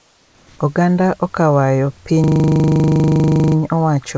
Oganda okawayo piny owacho